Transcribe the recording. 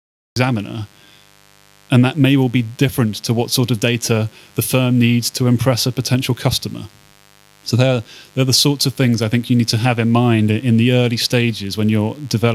patent examiner. And that may well be different to what sort of data the firm needs to impress a potential customer. So they're, they're the sorts of things I think you need to have in mind in the early stages when you're developing